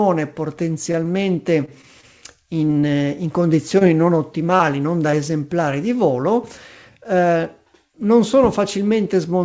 potenzialmente in, eh, in condizioni non ottimali, non da esemplari di volo, eh, non sono facilmente